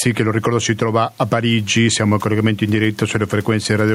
che lo ricordo si trova a Parigi, siamo in collegamento in diretto sulle frequenze di Radio